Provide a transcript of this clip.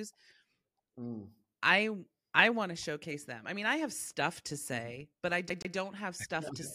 Mm. I I want to showcase them. I mean, I have stuff to mm-hmm. say, but I don't have stuff to